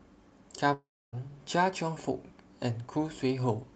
Kelvin Tan Chia Cheong Fook and Khoo Sui Hoe